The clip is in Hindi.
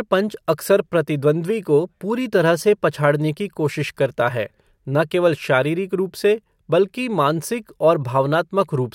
पँच अक्सर प्रतिद्वंद्वी को पूरी तरह से पछाड़ने की कोशिश करता है, न केवल शारीरिक रूप से, बल्कि मानसिक और भावनात्मक रूप